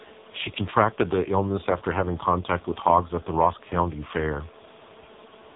She contracted the illness after having contact with hogs at the Ross County Fair.